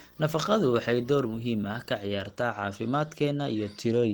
Nafaqadu waxay door muhiim ah ka ciyaartaa caafimaadkeena iyo